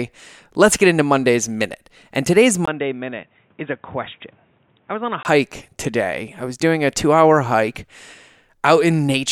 Let's get into Monday's minute. And today's Monday minute is a question. I was on a hike today, I was doing a two hour hike out in